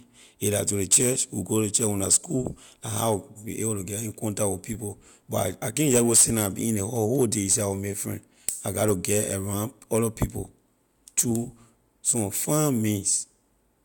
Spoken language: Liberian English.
if la to lay church we go to church when la school la how I will be able to get in contact with people but I i can’t just go sit down I be in ley house whole day you say I will make friend I gatto get around other people through some find means